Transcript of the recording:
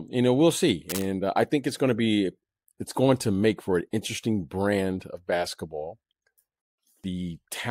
you know, we'll see. And uh, I think it's going to be, it's going to make for an interesting brand of basketball. The